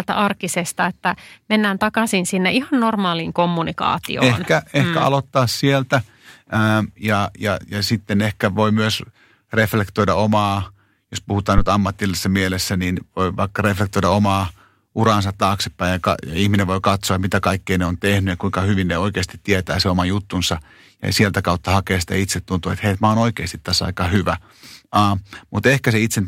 arkisesta, että mennään takaisin sinne ihan normaaliin kommunikaatioon? Ehkä, ehkä mm. aloittaa sieltä – Ää, ähm, ja, ja, ja sitten ehkä voi myös reflektoida omaa, jos puhutaan nyt ammatillisessa mielessä, niin voi vaikka reflektoida omaa uransa taaksepäin ja, ka- ja ihminen voi katsoa, mitä kaikkea ne on tehnyt ja kuinka hyvin ne oikeasti tietää se oma juttunsa. Ja sieltä kautta hakee sitä itse tuntuu, että hei, mä oon oikeasti tässä aika hyvä. Uh, ähm, mutta ehkä se itse,